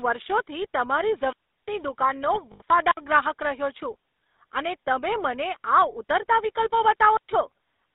વર્ષોથી તમારી દુકાનનો વફાદાર ગ્રાહક રહ્યો છું, અને તમે મને આ ઉતરતા વિકલ્પો બતાવો